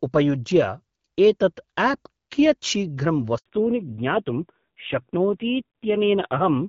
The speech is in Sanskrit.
उपयुज्य एतत् आप् कियत् शीघ्रं वस्तूनि ज्ञातुं शक्नोतीत्यनेन अहं